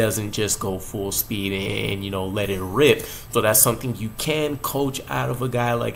doesn't just go full speed and, you know, let it rip. So that's something you can coach out of a guy like